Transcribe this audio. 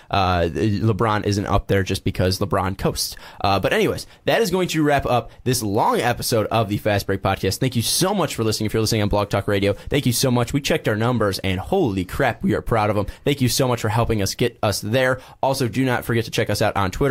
uh, LeBron isn't up there just because LeBron coasts. Uh, but anyways, that is going to wrap up this long episode of the Fast Break Podcast. Thank you so much for listening. If you're listening on Blog Talk Radio, thank you so much. We checked our numbers, and holy crap, we are proud of them. Thank you so much for helping us get us there. Also, do not forget to check us out on Twitter.